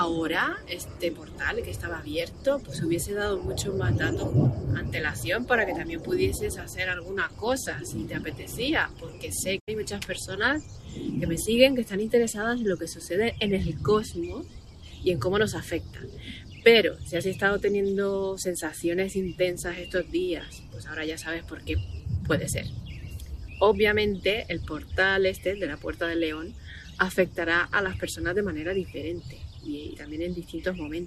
ahora este portal que estaba abierto, pues hubiese dado mucho más datos antelación para que también pudieses hacer alguna cosa si te apetecía, porque sé hay muchas personas que me siguen que están interesadas en lo que sucede en el cosmos y en cómo nos afecta. Pero si has estado teniendo sensaciones intensas estos días, pues ahora ya sabes por qué puede ser. Obviamente el portal este de la Puerta del León afectará a las personas de manera diferente y, también en distintos momentos